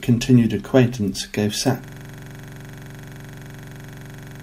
continued acquaintance gave Saxon